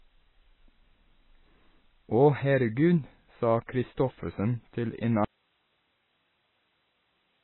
Åh herregud , sa Kristoffersen til NRK